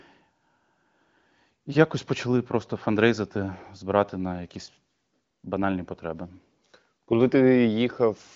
Якось почали просто фандрейзити, збирати на якісь банальні потреби. Коли ти їхав